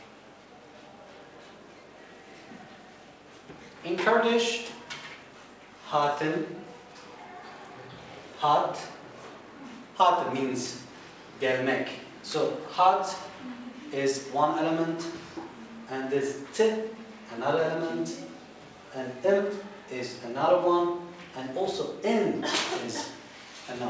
In Kurdish, Hatem. Hat. Hat means gelmek. So hat is one element and this t another element and m is another one and also n is another